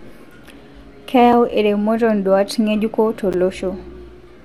keyau eremoto nduat ngejuko tolosho